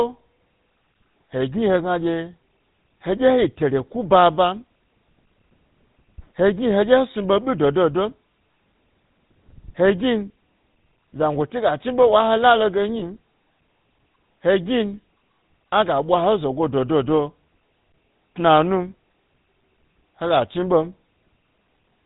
he gna ɗye hegna ɗye he ɗye he yi tere ku baba n he gni keɗye snu ɓeɓi do, do, do, m he gnin, zangoti ga chni ‘ɓe wa he la loge nyim, he gnin, aga ɓwa e zogo do do do tna num hega chni ɓem,